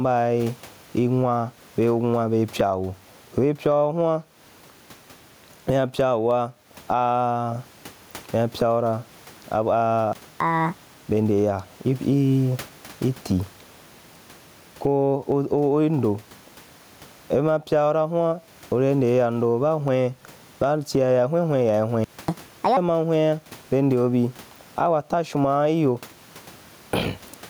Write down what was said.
mba i-i nwa be nwabai pyaa wu, toh be pyau huan be ma pya wua a bema pyaua a a be ndei yai i i i ko i ndo be ma pyaura n nan nari ndel ya ndo ba hwen ba chial hwen hwen yaì hwen ayoa be ma hwean bei ndeo bi a wa tashuma īyo.